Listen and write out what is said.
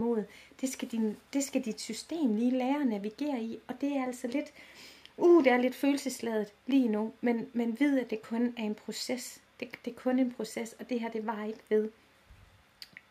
imod, det skal, din, det skal dit system lige lære at navigere i. Og det er altså lidt, uh, det er lidt følelsesladet lige nu, men, men ved, at det kun er en proces. Det, det er kun en proces, og det her, det var ikke ved